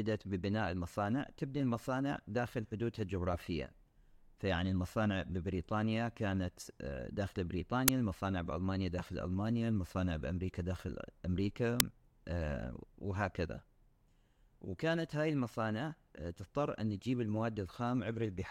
بدأت ببناء المصانع تبني المصانع داخل حدودها الجغرافية فيعني المصانع ببريطانيا كانت داخل بريطانيا المصانع بألمانيا داخل ألمانيا المصانع بأمريكا داخل أمريكا وهكذا وكانت هاي المصانع آه، تضطر أن تجيب المواد الخام عبر البحار